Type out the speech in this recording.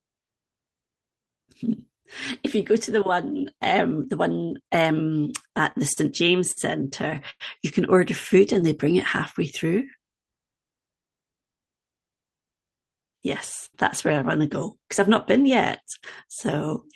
if you go to the one, um, the one um, at the St James Centre, you can order food and they bring it halfway through. Yes, that's where I want to go because I've not been yet. So